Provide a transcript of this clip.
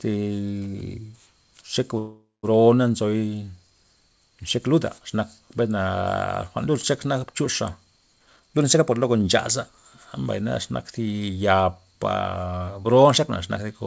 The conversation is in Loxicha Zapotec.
nchek brona nzoy nchek lu'da xenak mbesna jwa'n lud nchek nak chuxa', lud ncheka por luego nchaza mbay na xenak zi yapa bron nchek jwa'na xe nak